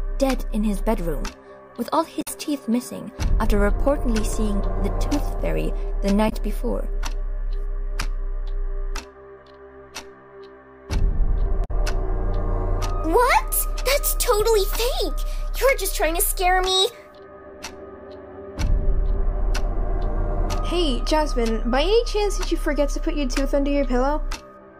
dead in his bedroom, with all his teeth missing after reportedly seeing the tooth fairy the night before. What? That's totally fake! You're just trying to scare me! Hey, Jasmine, by any chance did you forget to put your tooth under your pillow?